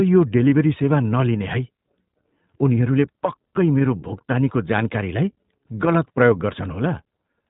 यो डेलिभरी सेवा नलिने है। उनीहरूले पक्कै मेरो भुक्तानीको जानकारीलाई गलत प्रयोग गर्छन् होला।